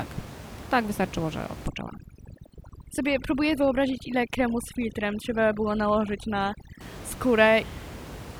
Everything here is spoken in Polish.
Tak wystarczyło, że odpoczęła. Sobie próbuję wyobrazić, ile kremu z filtrem trzeba było nałożyć na skórę.